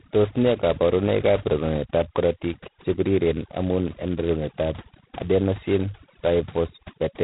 Tos nee koborunoikab rorunetab korotik chebiriren amun en rorunetab Adenosine triphosphatase?